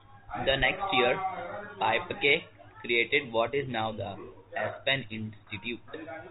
The next year, Paepcke created what is now the Aspen Institute.